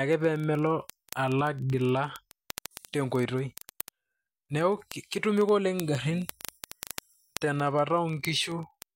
anake pemelo alo agila tenkoitoi neeku kitumika oleng ingarrin tenapata onkishu